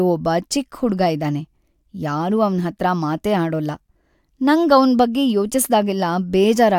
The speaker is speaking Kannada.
‌ಒಬ್ಬ ಚಿಕ್ಕ್ ಹುಡ್ಗ ಇದಾನೆ, ಯಾರೂ ಅವ್ನ್‌ ಹತ್ರ ಮಾತೇ ಆಡೋಲ್ಲ. ನಂಗ್ ಅವ್ನ್ ಬಗ್ಗೆ ಯೋಚಿಸ್ದಾಗೆಲ್ಲ ಬೇಜಾರಾಗತ್ತೆ.